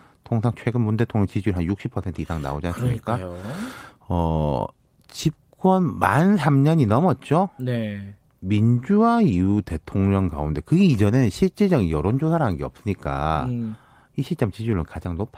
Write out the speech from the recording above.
통상 최근 문 대통령 지지율 한 60% 이상 나오지 않습니까? 그러니까요. 어, 집권 만 3년이 넘었죠? 네. 민주화 이후 대통령 가운데 그 이전에 실질적인 여론조사라는 게 없으니까 음. 이 시점 지지율은 가장